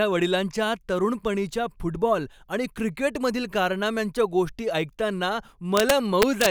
वडिलांच्या तरुणपणीच्या फुटबॉल आणि क्रिकेटमधील कारनाम्यांच्या गोष्टी ऐकताना मला मौज